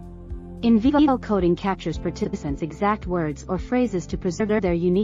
In vivo coding captures participants' exact words or phrases to preserve their unique